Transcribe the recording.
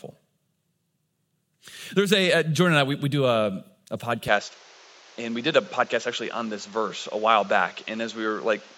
There's a, uh, Jordan and I, we, we do a, a podcast and we did a podcast actually on this verse a while back and as we were like